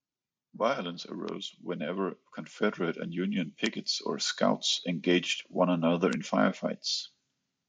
Violence arose whenever Confederate and Union pickets, or scouts, engaged one another in firefights.